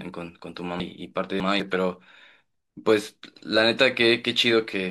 en- con, con tu mamá y, y parte de, pero pues la neta que qué chido que,